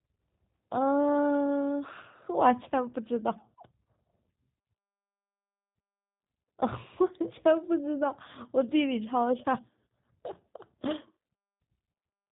嗯、呃 完全不知道，完全不知道，我地理超差。